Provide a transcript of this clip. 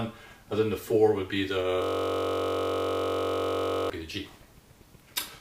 and then the four would be the be the G.